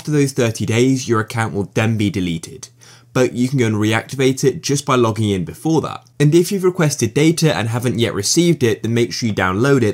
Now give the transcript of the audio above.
those 30 days, your account will then be deleted but you can go and reactivate it just by logging in before that. And if you've requested data and haven't yet received it, then make sure you download it